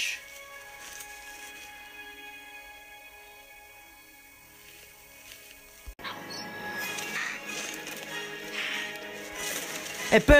A burst